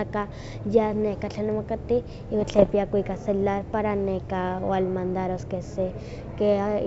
aka yas neka tlanemakati iwa tlen kipia kwikas celular, para neka walmandaroske se ke